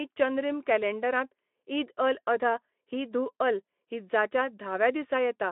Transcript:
चंद्रीम कॅलॅण्डरांत, ईद अल अधा ही धु अल हिज्जाच्या धाव्या दिसा येता